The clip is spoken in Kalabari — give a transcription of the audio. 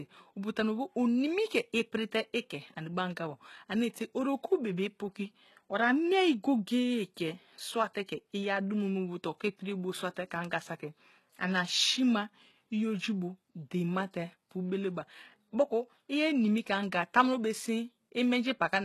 opu tamuno be̱ ani mi ke aptite ike ani bu anga wa. Ane tie oro kubibim poki asamicayi goye goye ke sua be ke iya dumo me on te oke priete sua te ke anga sakri ana si ma eyoju bru dein ma te pubeleba, motw mye ni the anga, tammo̱o be si imanji paka na